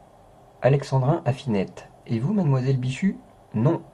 Alexandrin , à Finette. — Et vous, mademoiselle Bichu,… non,